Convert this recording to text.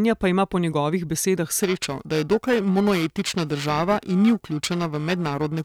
pa ima po njegovih besedah srečo, da je dokaj monoetnična država in ni vključena v mednarodne